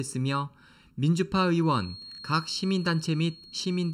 주도했으며 민주파 의원, 각 시민단체 및 시민들이